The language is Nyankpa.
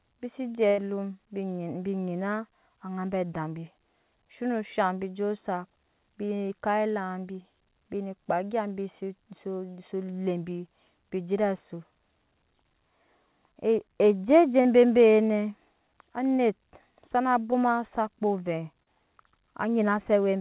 bize je alum binyi binyina aŋa be adabi zhono shaŋ bijo asah bine kam eluma bi bine kpa egyaa ke bisu bisu lebi bije ede asu e e jeje bebenɛ anet zana woma sa kpo ovɛ na nina se awɛ